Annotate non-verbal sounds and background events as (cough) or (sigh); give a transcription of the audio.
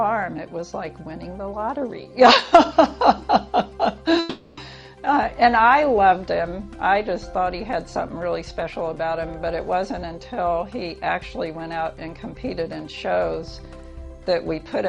farm. It was like winning the lottery. (laughs) Uh, and I loved him. I just thought he had something really special about him, but it wasn't until he actually went out and competed in shows that we put